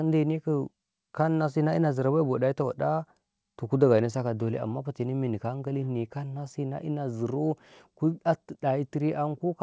de nau kau, ka ina sai na ina zirau bay a be ɗayi ma waɗa, toh ku da bay nesa a bele, amman mini ka hanka lisi na ina zirau, ku atti ɗayi terai a yan ku, ka